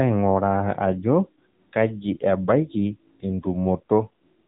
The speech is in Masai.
aing'uraa ajo kaji ebaiki entumoto.